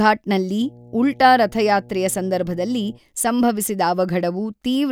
ಘಾಟ್ ನಲ್ಲಿ ಉಲ್ಟಾ ರಥಯಾತ್ರೆಯ ಸಂದರ್ಭದಲ್ಲಿ ಸಂಭವಿಸಿದ ಅವಘಡವು ತೀವ್ರ